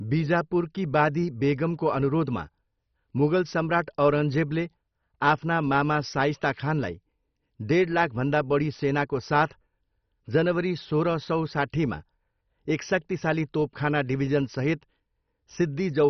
बिजापुरकी बादी बेगमको अनुरोधमा मुगल सम्राट औरङ्गजेबले आफ्ना मामा साइस्ता खानलाई डेड लाखभन्दा बढी सेनाको साथ जनवरी सोह्र सौ साट्ठीमा एक शक्तिशाली तोपखाना डिभिजनसहित सिद्दी